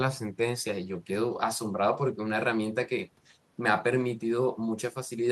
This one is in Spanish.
las sentencias y yo quedo asombrado porque es una herramienta que me ha permitido muchas facilidades,